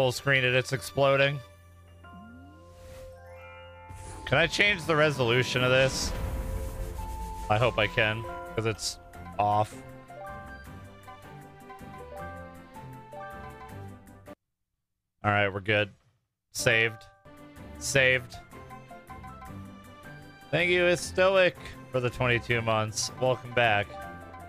screen it. It's exploding. Can I change the resolution of this? I hope I can, because it's off. Alright, we're good. Saved. Saved. Thank you, it's Stoic, for the 22 months. Welcome back.